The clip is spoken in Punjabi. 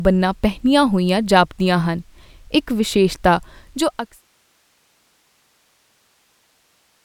ਬੰਨ੍ਹਾਂ ਪਹਿਨੀਆਂ ਹੋਈਆਂ ਜਾਪਦੀਆਂ ਹਨ, ਇੱਕ ਵਿਸ਼ੇਸ਼ਤਾ ਜੋ ਅਕਸਰ ਮੈਤ੍ਰੇਅ ਦੀ ਮੂਰਤੀ ਉੱਤੇ ਦੇਖੀ ਜਾਂਦੀ ਹੈ।